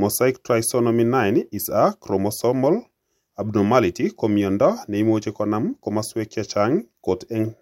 Mosaic trisomy 9 is a chromosomal abnormality ko miondo nimuche konam komoswek chechang kot en